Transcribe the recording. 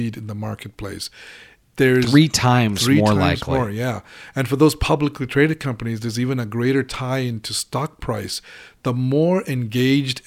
in the marketplace. There's three times three more times likely. More, yeah. And for those publicly traded companies, there's even a greater tie into stock price. The more engaged